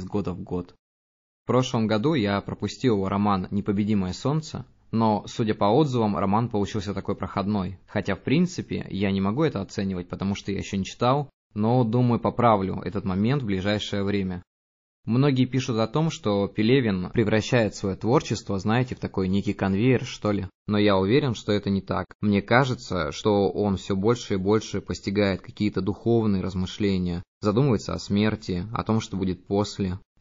из года в год. В прошлом году я пропустил его роман «Непобедимое солнце», но, судя по отзывам, роман получился такой проходной. Хотя, в принципе, я не могу это оценивать, потому что я еще не читал, но, думаю, поправлю этот момент в ближайшее время. Многие пишут о том, что Пелевин превращает свое творчество, знаете, в такой некий конвейер, что ли. Но я уверен, что это не так. Мне кажется, что он все больше и больше постигает какие-то духовные размышления, задумывается о смерти, о том, что будет после.